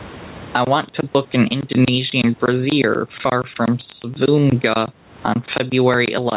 I want to book a indonesian brasserie far from Savoonga on february eleventh.